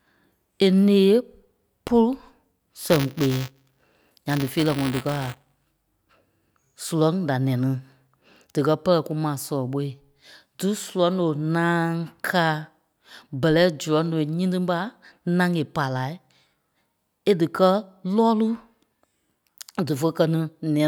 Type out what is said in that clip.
e ǹee polu sɛŋ kpɛɛ nyaŋ dífeerɛ ŋɔɔ díkɛ a surɔŋ da nɛni. Díkɛ pɛrɛ kù maa sɔlɔ ɓò. Dí surɔŋ náaŋ káa ɓɛlɛ surɔŋ loŋ nyíti mɓa náŋ é pa la, é díkɛ lɔ́ɔlu. Dífe kɛ́ ni